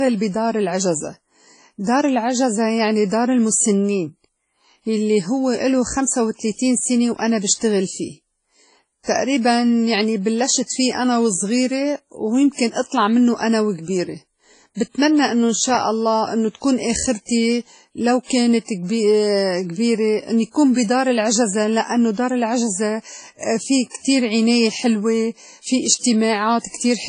بي دار العِجزة ، دار العِجزة يعني دار المُسنّين يلّي هوّ إلو خمسة وتلاتين سنة وأنا بشتغل فيه تئريباً يعني بلّشت فيه أنا وزغيرة ويمكن إطلع منّو أنا وكبيرة، بتمنّى إنّو إن شاء الله إنّو تكون آخرتي لو كانت كبي- كبيرة إنّي كون بي دار العجزة، لإنّو دار العجزة في كتير عِناية حلوة، في إجتماعات كتير